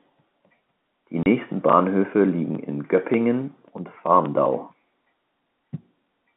Die nächsten Bahnhöfe liegen in Göppingen und Faurndau.